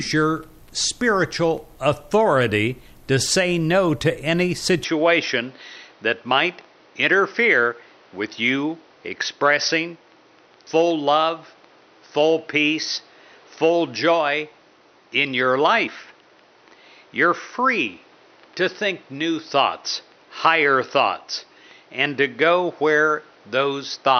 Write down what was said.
your spiritual authority to say no to any situation that might interfere with you expressing full love, full peace, full joy in your life. You're free to think new thoughts, higher thoughts, and to go where those